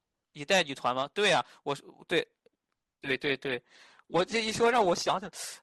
一代女团吗？对呀、我是对对对对，我这一说让我想起来，